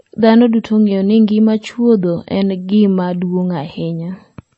Dhano duto ong'eyo ni ngima chuodho en gima duong' ahinya.